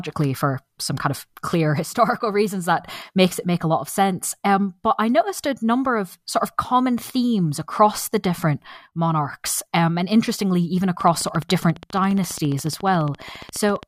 for some kind of clear historical reasons that makes it make a lot of sense. Um, but I noticed a number of sort of common themes across the different monarchs, um, and interestingly, even across sort of different dynasties as well. So